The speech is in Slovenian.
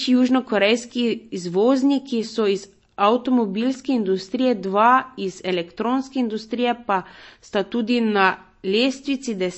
južnokorejski izvozniki so iz avtomobilske industrije, dva iz elektronske industrije pa sta tudi na lestvici